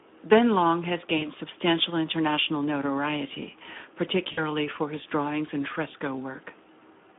Ben Long has gained substantial international notoriety, particularly for his drawings and fresco work.